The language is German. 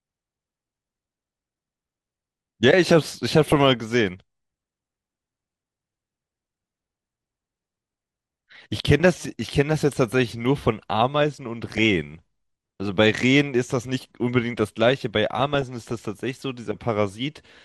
Ja, ich hab's, ich hab's schon mal gesehen. Ich kenne das, ich kenne das jetzt tatsächlich nur von Ameisen und Rehen. Also bei Rehen ist das nicht unbedingt das Gleiche. Bei Ameisen ist das tatsächlich so, dieser Parasit